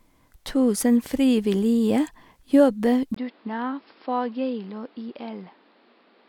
1000 frivillige jobber dugnad for Geilo IL.